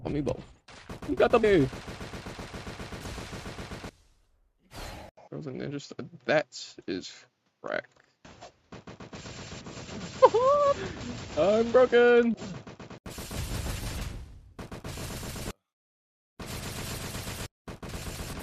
Call me bowl. You got the blicky! was Frozen ninja. That is crack. I'm broken.